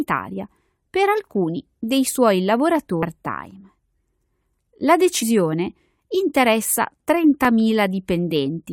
sanitaria per alcuni dei suoi lavoratori part-time. La decisione interessa 30.000 dipendenti,